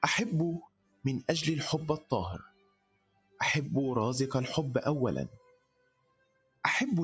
احبه من اجل الحب الطاهر احب رازق الحب اولا احب